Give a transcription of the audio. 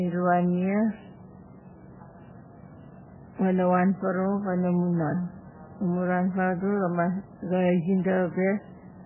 nai lua nia wana wan farauwak wana mun non amu ran fakdul ga mas gai zindaxa be